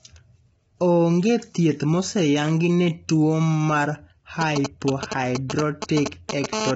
Onge thieth moseyangi ne tuo mar hypohidrotic